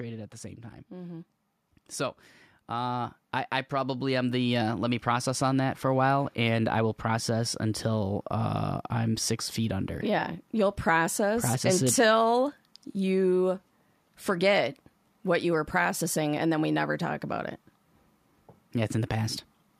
at the same time. Mm-hmm. So, uh, I, I probably am the uh, let me process on that for a while, and I will process until uh, I'm six feet under. Yeah, you'll process, process until it. you forget what you were processing, and then we never talk about it. Yeah, it's in the past.